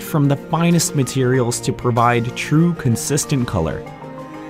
from the finest materials to provide true consistent color.